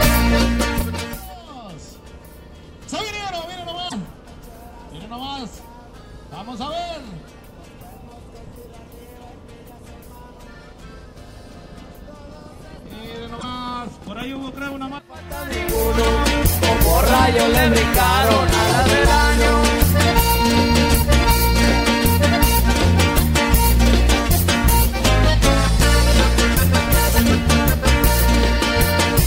Vamos a ver. hubo una ninguno, Como rayos le brincaron a las del año.